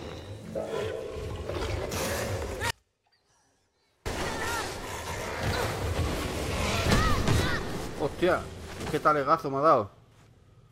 qué talegazo me ha dado.